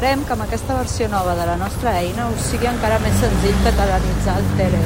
que amb aquesta versió nova de la nostra eina us sigui encara més senzill catalanitzar el